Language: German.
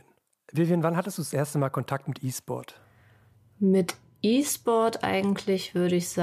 Vivian, wann hattest du das erste Mal Kontakt mit E-Sport? Mit E-Sport eigentlich würde ich